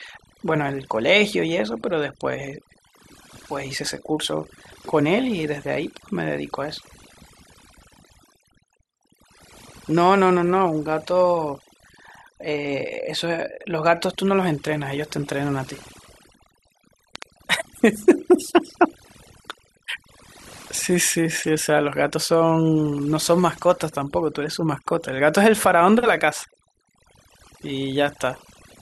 bueno, el colegio y eso, pero después pues hice ese curso con él y desde ahí pues me dedico a eso. No, no, no, no. Un gato, eh, eso es- los gatos tú no los entrenas, ellos te entrenan a ti. Sí, sí, sí. O sea, los gatos son, no son mascotas tampoco, tú eres su mascota. El gato es el faraón de la casa. Y ya está.